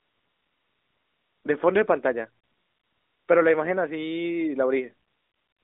De fondo de pantalla. Pero la imagen así, la origen.